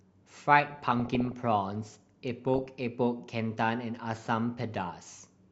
Fried Pumpkin Prawns Epok Epok Kentang and Asam Pedas